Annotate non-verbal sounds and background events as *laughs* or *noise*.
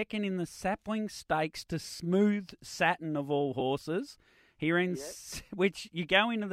in the Sapling Stakes to Smooth Satin of all horses. He ran, s- *laughs* which you go into the